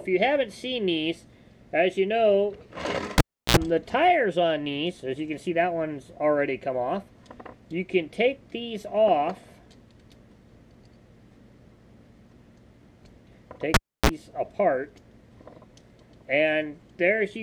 If you haven't seen these, as you know, the tires on these, as you can see that one's already come off, you can take these off. Take these apart. And there's you